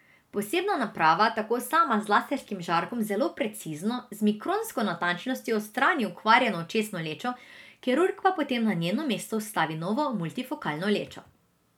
Posebna naprava tako sama z laserskim žarkom zelo precizno, z mikronsko natančnostjo, odstrani okvarjeno očesno lečo, kirurg pa potem na njeno mesto vstavi novo multifokalno lečo.